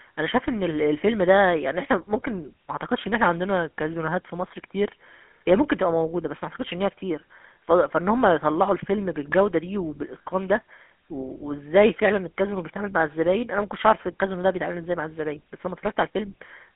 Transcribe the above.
انا شايف ان ال- الفيلم ده يعني احنا ممكن ما اعتقدش ان احنا عندنا كازينوهات في مصر كتير هي ممكن تبقى موجوده بس ما اعتقدش ان هي كتير ف- فان هم يطلعوا الفيلم بالجوده دي وبالاتقان ده و- وازاي فعلا الكازينو بيتعامل مع الزباين انا ما كنتش عارف الكازينو ده بيتعامل ازاي مع الزباين بس لما اتفرجت على الفيلم